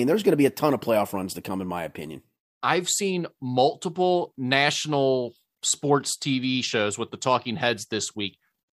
there's going to be a ton of playoff runs to come, in my opinion. I've seen multiple national sports TV shows with the talking heads this week